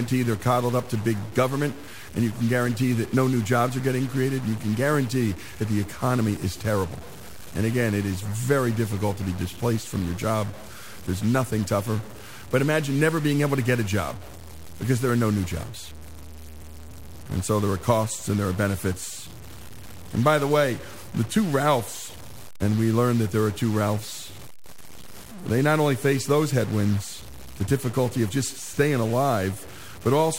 they're coddled up to big government and you can guarantee that no new jobs are getting created and you can guarantee that the economy is terrible. And again, it is very difficult to be displaced from your job. There's nothing tougher. But imagine never being able to get a job because there are no new jobs. And so there are costs and there are benefits. And by the way, the two Ralphs, and we learned that there are two Ralphs, they not only face those headwinds, the difficulty of just staying alive, but also